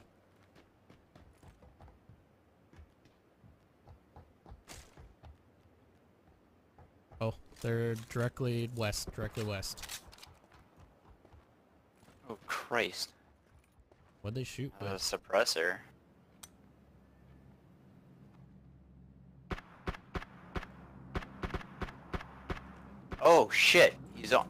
Oh, they're directly west, directly west. Oh, Christ. What'd they shoot uh, with? suppressor. Oh shit! He's on.